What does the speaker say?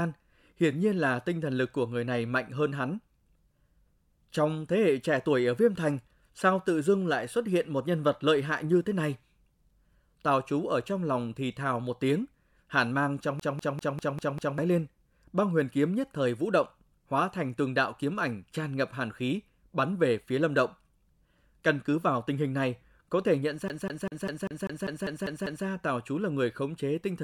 Hiển nhiên là tinh thần lực của người này mạnh hơn hắn. Trong thế hệ trẻ tuổi ở Viêm Thành, sao tự dưng lại xuất hiện một nhân vật lợi hại như thế này? Tào chú ở trong lòng thì thào một tiếng, hàn mang trong lóe lên, băng huyền kiếm nhất thời vũ động, hóa thành từng đạo kiếm ảnh tràn ngập hàn khí, bắn về phía lâm động. Căn cứ vào tình hình này, có thể nhận ra Tào chú là người khống chế tinh thần